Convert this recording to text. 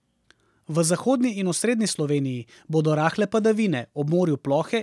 V zahodni in osrednji Sloveniji bodo rahle padavine, ob morju plohe